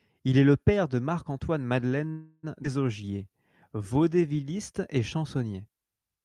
Il est le père de Marc-Antoine-Madeleine Désaugiers, vaudevilliste et chansonnier.